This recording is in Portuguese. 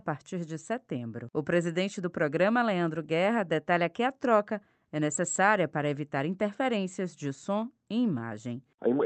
partir de setembro. O presidente do programa, Leandro Guerra, detalha que a troca é necessária para evitar interferências de som em imagem. É, é